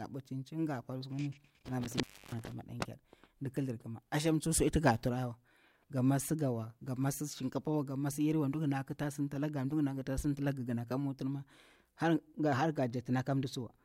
kan nɗiki thlirkima, asham tsuwa su aɗi ti nga turawa, nga mas sugar wa, nga mas shin kafa wa, nga mas yari wa, mdi gini a kiti kata sinta laga, mdi gini asinta langa, ngi naka mutu ma har nga jakti naka mɗa tsuwa,